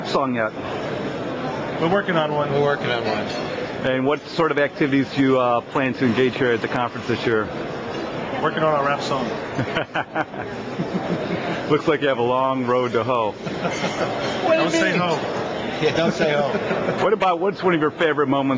song yet? We're working on one. We're working on one. And what sort of activities do you uh, plan to engage here at the conference this year? Working on our rap song. Looks like you have a long road to hoe. Don't say ho. Yeah, don't say ho. what about what's one of your favorite moments